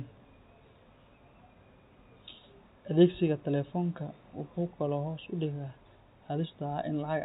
Adeegsiga telefoonka wuxuu kaloo hoos u dhigaa halista ah in lacag